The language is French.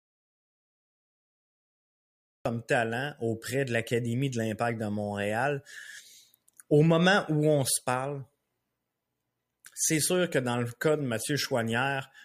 comme talent auprès de l'Académie de l'Impact de Montréal, au moment où on se parle, c'est sûr que dans le cas de Mathieu Chouanière,